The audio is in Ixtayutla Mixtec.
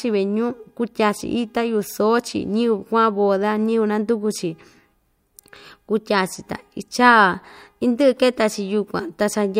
veꞌe ñuꞌun kutya‑chi ita yuꞌu soo‑chi ñiyɨvɨ kuaꞌan boda ñiyɨvɨ nanduku‑chi kutya‑chi ta ichaa indɨꞌɨ iketa‑chi yukuan ta cha